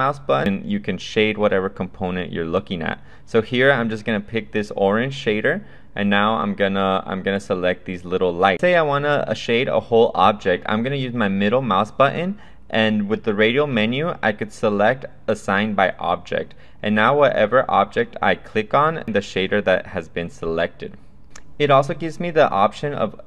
mouse button can you can shade whatever component you're looking at so here I'm just gonna pick this orange shader and now I'm gonna I'm gonna select these little lights say I want to uh, shade a whole object I'm gonna use my middle mouse button and with the radial menu I could select assign by object and now whatever object I click on the shader that has been selected. It also gives me the option of